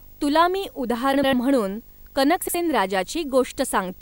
तुला मी उदाहरण म्हणून कनकसेन राजाची गोष्ट सांगतो.